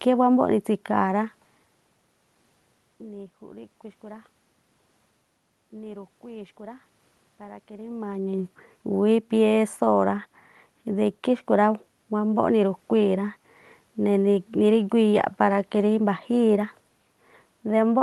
ikhí wámbó nitsi̱kha̱a̱ rá, niju̱ ríꞌkhui̱ xku rá, ni̱ru̱khuii̱ xkui̱ rá, para que rí ma̱gúwíín piésóo̱ rá de ikhí xkhui̱ rá wámbó niru̱kuii̱ rá, neniiꞌ nirúgu iyaꞌ para que rí mba̱ꞌjíi̱ rá, de ámbó